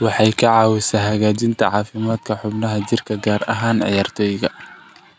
Waxay ka caawisaa hagaajinta caafimaadka xubnaha jirka, gaar ahaan ciyaartoyda.